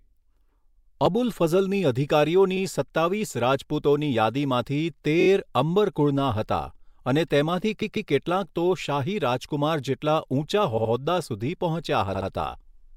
અબુલ ફઝ્લની અધિકારીઓની સત્તાવીસ રાજપૂતોની યાદીમાંથી તેર અંબર કુળના હતા અને તેમાંથી કેટલાંક તો શાહી રાજકુમાર જેટલા ઊંચા હોદ્દા સુધી પહોંચ્યા હતા.